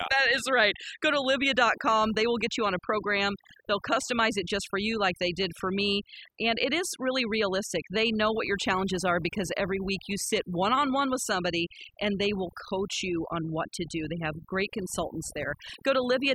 that is right. Go to livea.com. They will get you on a program. They'll customize it just for you, like they did for me. And it is really realistic. They know what your challenges are because every week you sit one on one with somebody and they will coach you on what to do. They have great consultants there. Go to